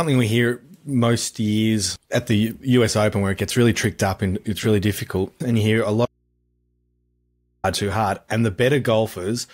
something we hear most years at the US Open where it gets really tricked up and it's really difficult and you hear a lot hard, too hard. And the better golfers